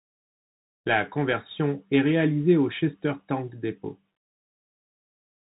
La conversion est réalisée au Chester Tank Depot.